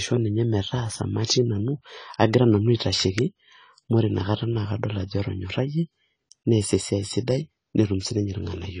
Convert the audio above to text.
aisho ninye metaasa matii nanu agira nanu aitasheiki amu ore inakata naa kaol ajo etonyorayie , neas esiai siai netum sininye irnganayio.